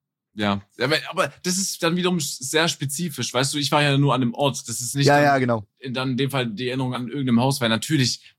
Ja, aber das ist dann wiederum sehr spezifisch. Weißt du, ich war ja nur an einem Ort. Das ist nicht ja, dann, ja, genau. dann in dem Fall die Erinnerung an irgendeinem Haus, weil natürlich,